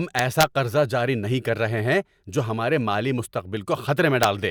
ایسا قرضہ جاری نہیں کر رہے ہیں جو ہمارے مالی مستقبل کو خطرے میں ڈال دے!